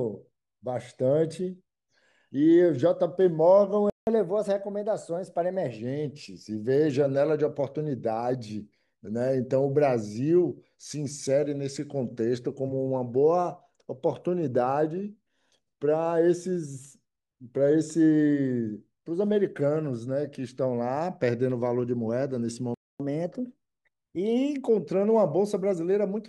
bastante E o JP Morgan elevou as recomendações para emergentes e vê janela de oportunidade, né? Então, o Brasil se insere nesse contexto como uma boa oportunidade para esses, para esse, para os americanos, né, que estão lá perdendo valor de moeda nesse momento e encontrando uma bolsa brasileira muito